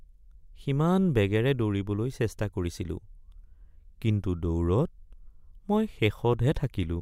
সিমান বেগেৰে দৌৰিবলৈ চেষ্টা কৰিছিলোঁ কিন্তু দৌৰত মই শেষতহে থাকিলোঁ।